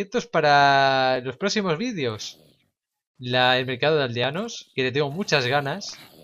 proyectos para los próximos vídeos. el mercado de aldeanos, que le tengo muchas ganas.